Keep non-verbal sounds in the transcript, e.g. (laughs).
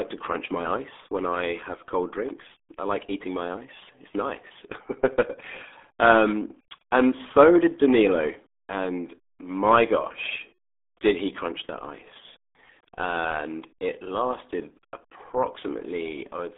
to crunch my ice when I have cold drinks. I like eating my ice. It's nice. (laughs) um, and so did Danilo. And my gosh, did he crunch that ice? And it lasted approximately, I would